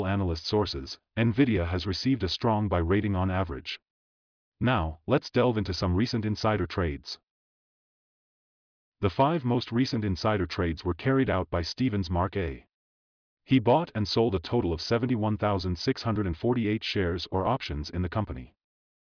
analyst sources, Nvidia has received a strong buy rating on average. Now, let's delve into some recent insider trades. The five most recent insider trades were carried out by Stevens Mark A. He bought and sold a total of 71,648 shares or options in the company.